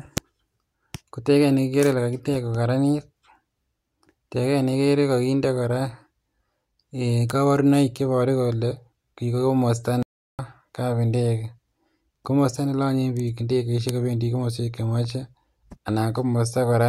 ko teget nekikere kole kakitech kokararanit, teget nekere kakinde kora kabarunoik cheboru kole ni komosta kapindege, komosta nelanye biik ndegeisiek kobendi komoswek chemoche anan komosta kora